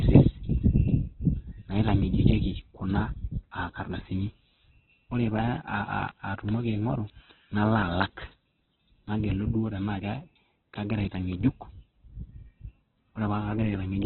services[ccs] naitang'ejukieki kuna ardasini ore paatumoki aing'oru nalo alak nagelu duo tenaa kagira aitang'ejuk ore paa kagira aitang'ejuk